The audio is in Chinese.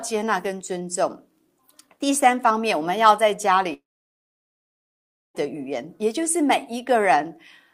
接纳跟尊重。第三方面，我们要在家里的语言，也就是每一个人。